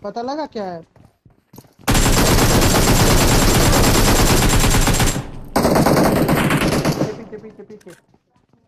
पता लगा क्या है पीछे पीछे पीछे